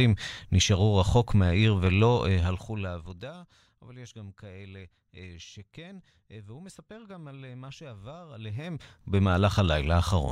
נשארו רחוק מהעיר ולא הלכו לעבודה, אבל יש גם כאלה שכן, והוא מספר גם על מה שעבר עליהם במהלך הלילה האחרון.